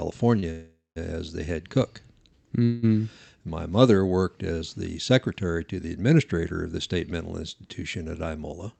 California, as the head cook. Mm. My mother worked as the secretary to the administrator of the state mental institution at Imola.